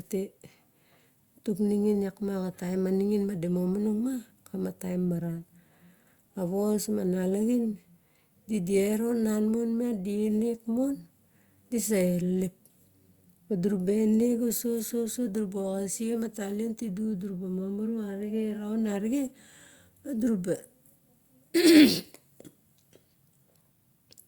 ma ningin ma da momonong ma, kara ma taem ma tangin maran. Awos me nalaxin du die ronamon me, die nek mon, dise elelep ma daraba enek uso uso uso dura ba uvisun a talien tielu, dura ba momoru, arixen raun arixen o duraba